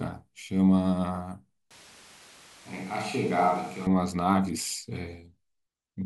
cara, chama é, A Chegada, que é umas naves é, em